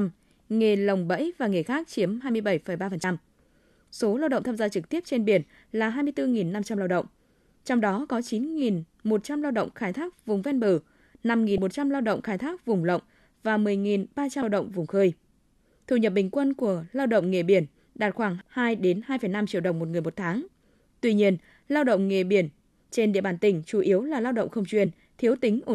nghề lồng bẫy và nghề khác chiếm 27,3%. Số lao động tham gia trực tiếp trên biển là 24.500 lao động. Trong đó có 9.100 lao động khai thác vùng ven bờ, 5.100 lao động khai thác vùng lộng và 10.300 lao động vùng khơi. Thu nhập bình quân của lao động nghề biển – đạt khoảng 2 đến 2,5 triệu đồng một người một tháng. Tuy nhiên, lao động nghề biển trên địa bàn tỉnh chủ yếu là lao động không chuyên, thiếu tính ổn